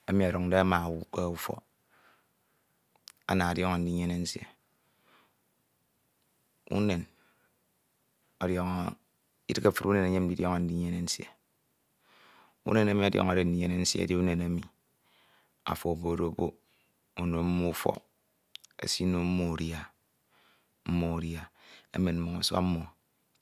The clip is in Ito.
emi ọduñde ma owu k’ufok ana ọdiọñọ ndinyene nsie. Unen ọdiọñọ, idighe efuri unen enyem ndidiọñọ ndiñyene nsie. Unen emi enyemde ndidiọñọ ndinyene nsie edi unem, eni ato obokdebok, unode mmo ufọk, esinode mmo udia, mmo adia, emen mmoñ ọsọk mmo